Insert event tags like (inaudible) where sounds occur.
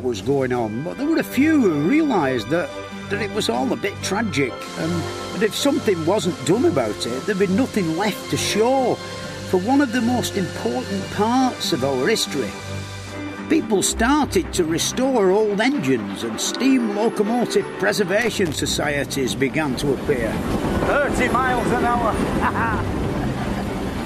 was going on, but there were a few who realised that that it was all a bit tragic, um, and and if something wasn't done about it, there'd be nothing left to show for one of the most important parts of our history. People started to restore old engines and steam locomotive preservation societies began to appear. 30 miles an hour! (laughs)